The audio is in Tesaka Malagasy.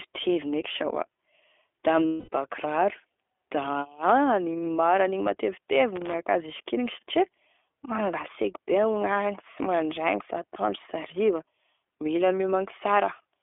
matevitevigny eky sa hoa, da minday ba kiraro da na anigny maro anigny matevitevigny gn'ankazo hisikinagny satria mangaseky bé amignagny, sy mandraigny, sy antoandro sy hariva, mila miomagny sara,